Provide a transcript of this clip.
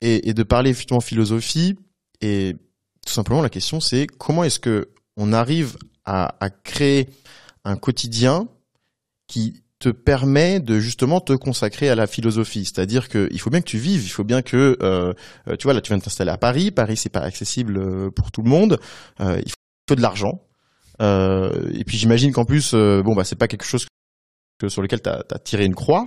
et, de parler effectivement philosophie et tout simplement la question c'est comment est-ce que on arrive à, à créer un quotidien qui te permet de justement te consacrer à la philosophie, c'est-à-dire que il faut bien que tu vives, il faut bien que euh, tu vois là tu viens de t'installer à Paris, Paris c'est pas accessible euh, pour tout le monde, euh, il faut de l'argent, euh, et puis j'imagine qu'en plus, euh, bon bah c'est pas quelque chose que, sur lequel tu as, tiré une croix.